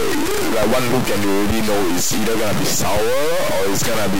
like like one look and you already know it's either gonna be sour or it's gonna